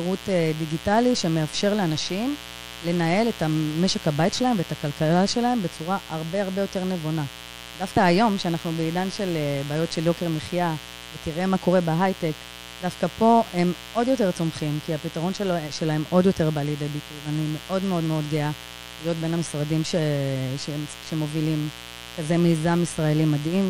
שירות אה, דיגיטלי שמאפשר לאנשים לנהל את המשק הבית שלהם ואת הכלכלה שלהם בצורה הרבה הרבה יותר נבונה. דווקא היום, שאנחנו בעידן של אה, בעיות של יוקר מחיה, ותראה מה קורה בהייטק, דווקא פה הם עוד יותר צומחים, כי הפתרון שלהם עוד יותר בא לידי ביטוי, ואני מאוד מאוד מאוד גאה להיות בין המשרדים ש, ש, שמובילים כזה מיזם ישראלי מדהים